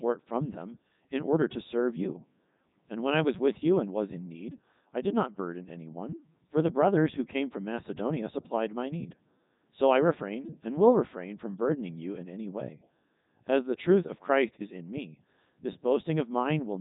support from them in order to serve you. And when I was with you and was in need, I did not burden anyone, for the brothers who came from Macedonia supplied my need. So I refrained and will refrain from burdening you in any way. As the truth of Christ is in me, this boasting of mine will